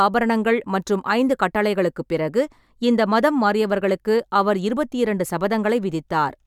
ஆபரணங்கள் மற்றும் ஐந்து கட்டளைகளுக்குப் பிறகு, இந்த மதம் மாறியவர்களுக்கு அவர் இருபத்தி இரண்டு சபதங்களை விதித்தார்.